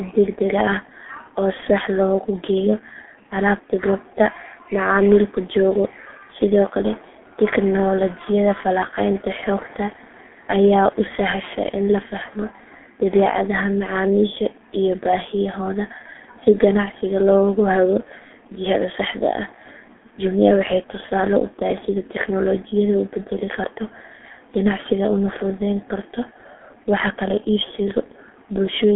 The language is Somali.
degdeg ah oo sax ah loogu geeyo alaabta goobta macaamilku joogo. Sidoo kale tiknoolajiyada falanqaynta xogta ayaa u sahasha in la fahmo dabeecadaha macaamiisha iyo baahiyahooda si ganacsiga loogu hago jihada saxda ah. Jumia waxay tusaale u tahay sida tiknoolajiyadu u beddeli karto ganacsiga una fududeyn karto wax kala iibsiga bulshooyinka